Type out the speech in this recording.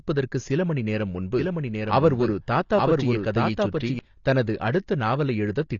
அளிப்பதற்கு சில மணிநேரம் முன்பு, அவர் ஒரு தாத்தா பற்றிய கதையைச் சுற்றி தனது அடுத்த நாவலை எழுதத்